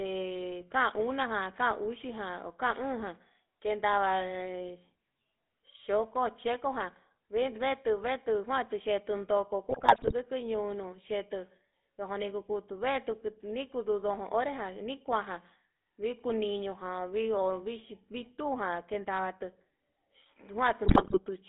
ka'a unajan ka uxijan ho ka o'on kendava xhoko chekoján, vii vetu vetu njuan tuyetun koko nduka tunduku ñono ye'e tuu nduni ku kutu vetu kuu nikudu ndon teján nikua ján voko niño jan vi'o vixhi vitujan kendava tuu njuanduu tukutu